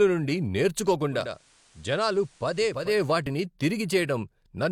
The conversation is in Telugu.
నుండి నేర్చుకోకుండా జనాలు పదేపదే వాటిని తిరిగి చేయడం